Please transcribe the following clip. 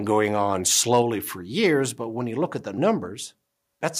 going on slowly for years, but when you look at the numbers, that's